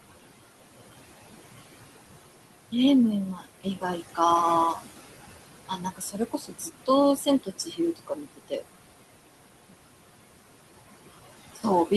ゲーム今、以外か。あ、なんかそれこそずっと「千と千尋」とか見てたよ。そう、ビ